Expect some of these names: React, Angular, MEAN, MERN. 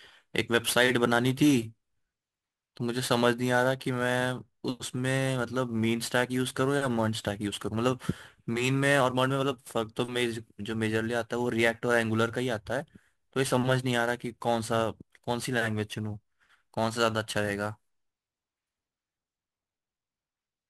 एक वेबसाइट बनानी थी तो मुझे समझ नहीं आ रहा कि मैं उसमें मतलब मीन स्टैक यूज करूँ या मर्ज स्टैक यूज करूँ मतलब मीन में और मर्ज में मतलब फर्क तो मेज जो मेजरली आता है वो रिएक्ट और एंगुलर का ही आता है तो ये समझ नहीं आ रहा कि कौन सा कौन सी लैंग्वेज चुनूँ कौन सा ज्यादा अच्छा रहेगा